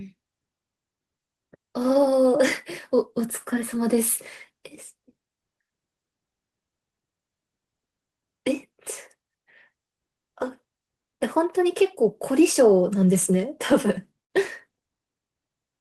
おー、お、お疲れ様です。え、え、あ、え本当に結構凝り性なんですね、多分。